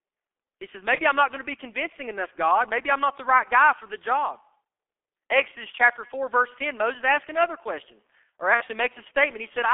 He says, Maybe I'm not going to be convincing enough, God. Maybe I'm not the right guy for the job. Exodus chapter 4, verse 10, Moses asks another question, or actually makes a statement. He said,